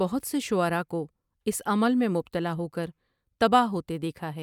بہت سے شعرا کو اس عمل میں مبتلا ہو کر تباہ ہوتے دیکھا ہے